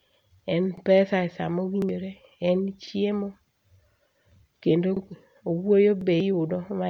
en pesa e saa mowinjore, en chiemo kendo owuoyo be iyudo mae